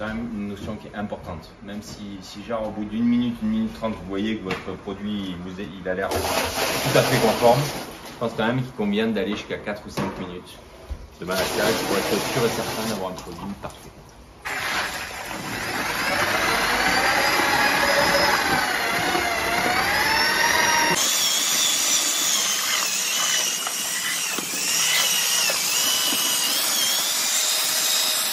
quand même une notion qui est importante. Même si, si genre au bout d'une minute, une minute trente, vous voyez que votre produit, vous il a l'air tout à fait conforme, je pense quand même qu'il convient d'aller jusqu'à 4 ou cinq minutes de malaxage pour être sûr et certain d'avoir un produit parfait.